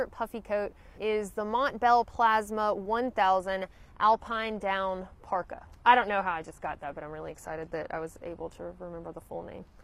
puffy coat is the Montbell Plasma 1000 Alpine Down Parka. I don't know how I just got that, but I'm really excited that I was able to remember the full name.